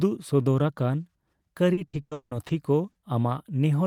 ᱩᱫᱩᱜ ᱥᱚᱫᱚᱨ ᱟᱠᱟᱱ ᱠᱟᱹᱨᱤᱼᱴᱷᱤᱠᱟᱹ ᱱᱚᱛᱷᱤ ᱠᱚ ᱟᱢᱟᱜ ᱱᱮᱦᱚᱨ